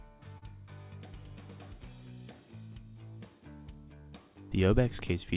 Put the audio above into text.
The OBEX case